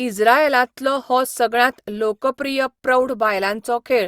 इझ्राएलांतलो हो सगळ्यांत लोकप्रिय प्रौढ बायलांचो खेळ.